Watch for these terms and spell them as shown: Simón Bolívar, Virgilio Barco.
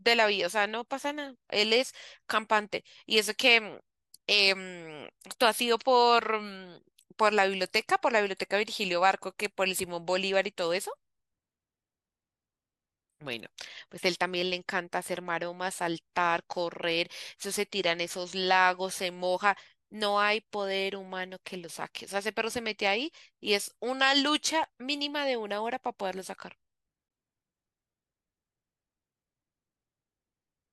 de la vida. O sea, no pasa nada. Él es campante. Y eso que mm, em, tú has ido por, mm, por la biblioteca, por la biblioteca Virgilio Barco, que por el Simón Bolívar y todo eso. Bueno, pues él también le encanta hacer maromas, saltar, correr, eso se tiran esos lagos, se moja, no hay poder humano que lo saque. O sea, ese perro se mete ahí y es una lucha mínima de una hora para poderlo sacar.